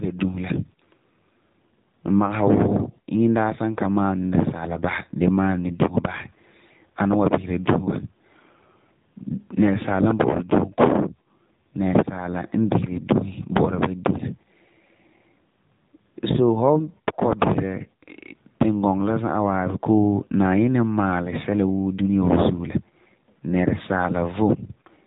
magesɛ wuu, Yinɛ daa san ma'alɛ ni nɛresaala basɛ gee ma'alɛ ni dusi basɛ ani n wa bisera dusi wa. Nɛresaala n biseri dusi, bo'ora ba dia, so fu wa kɔ'ɔm bisera Naayinɛ n ma'alɛ sɛla woo duneya wa la, nɛresaala vom